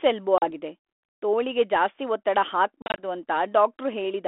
Elbow ಆಗಿದೆ, ತೋಳಿಗೆ ಜಾಸ್ತಿ ಒತ್ತಡ ಹಾಕ್ಬಾರ್ದು ಅಂತ ಡಾಕ್ಟ್ರು ಹೇಳಿದಾರೆ.